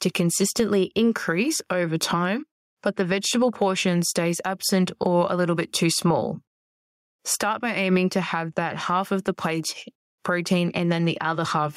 to consistently increase over time, but the vegetable portion stays absent or a little bit too small. Start by aiming to have that half of the plate protein and then the other half